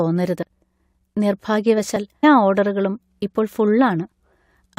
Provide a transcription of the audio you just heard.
തോന്നരുത്, നിർഭാഗ്യവശാൽ, ഓർഡറുകളും ഇപ്പോൾ ഫുള്‍ ആണ്.